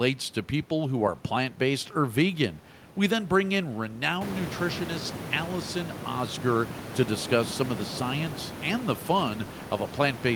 relates to people who are plant based or vegan. We then bring in renowned nutritionist Alison Ozgur to discuss some of the science and the fun of a plant based